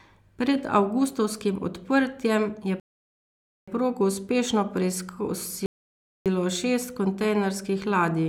Pred avgustovskim odprtjem je progo uspešno preizkusilo šest kontejnerskih ladij.